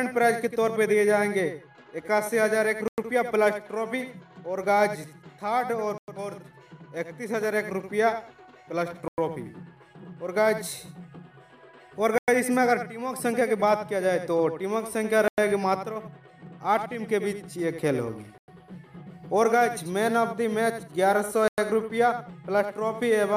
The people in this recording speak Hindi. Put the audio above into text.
प्राइज के तौर पे दिए जाएंगे इक्यासी हजार एक रुपया प्लस ट्रॉफी और गाज थर्ड और फोर्थ इकतीस हजार एक रुपया प्लस ट्रॉफी और गाज और गाज इसमें अगर टीमों की संख्या की बात किया जाए तो टीमों की संख्या रहेगी मात्र आठ टीम के बीच ये खेल होगी और guys man of the match ग्यारह सौ एक रुपया प्लस ट्रॉफी